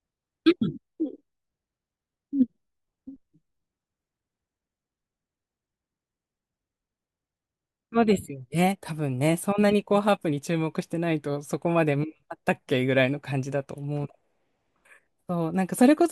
そうですよね。多分ね、そんなにこうハープに注目してないと、そこまでうんあったっけぐらいの感じだと思う。そう、なんかそれこ